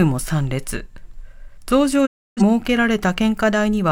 も参列増上設けられた献花台には